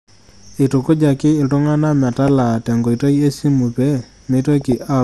Eitukujaki iltung'ana metalaa tenkoitoi esimu pee meitoki